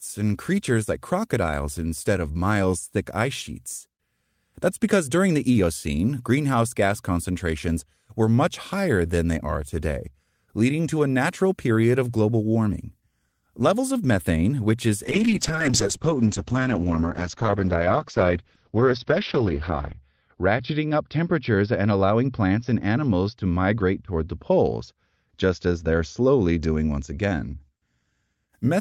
and creatures like crocodiles instead of miles thick ice sheets. That's because during the Eocene, greenhouse gas concentrations were much higher than they are today, leading to a natural period of global warming. Levels of methane, which is 80 times as potent a planet warmer as carbon dioxide, were especially high, ratcheting up temperatures and allowing plants and animals to migrate toward the poles, just as they're slowly doing once again.